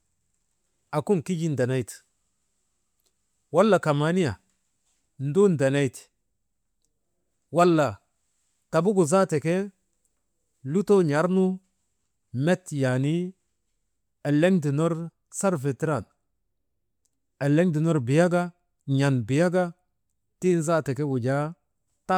akun kijii ndeneyti kamaniye nduu ndeney ti wala tabugu zaata ke lutoo n̰arnu met yaanii eleŋde ner sarfa tiran, eleŋde ner biyaa kaa n̰an biyaa tiŋ zaata ke wujaa